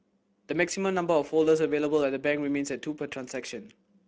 the maximum number of folders available at the banks remains at two per transaction